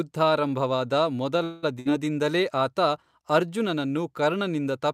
ಯುದ್ಧಾರಂಭವಾದ ಮೊದಲ ದಿನದಿಂದಲೇ ಆತ ಅರ್ಜುನನನ್ನು ಕರ್ಣನಿಂದ